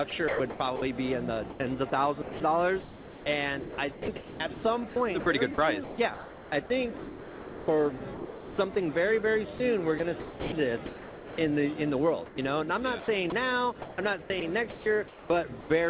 structure would probably be in the tens of thousands of dollars. And I think at some point. It's a pretty good price. Soon, yeah. I think for something very, very soon, we're going to see this in the in the world, you know. And I'm not yeah. saying now, I'm not saying next year, but very